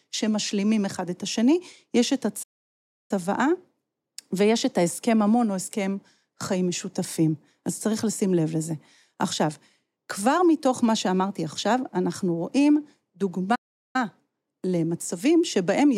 שמשלימים אחד את השני. יש את הצוואה ויש את ההסכם ממון או הסכם חיים משותפים. אז צריך לשים לב לזה. עכשיו, כבר מתוך מה שאמרתי עכשיו, אנחנו רואים דוגמה למצבים שבהם